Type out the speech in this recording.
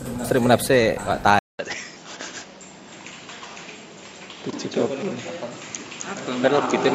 Sri Munafse Pak Tae berarti. kan lebih